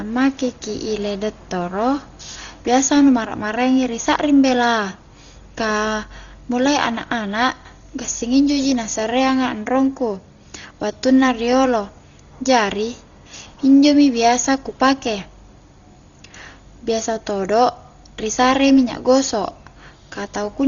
ammake ki ile dottoro biasa nu mara'maraengi ri sakring bela ka mulai anak-anak gassing injo ji na sareangnga anrongku wattunna riolo jari injo biasa ku pake biasa todo' ri sare minya gosok ka tau